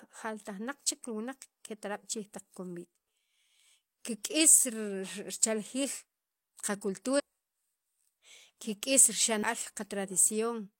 jaltaj naq chek li wunaq ketarab' chi riij li covite kik'is richaljiil qa cultura kik'is kexanab'al qa tradición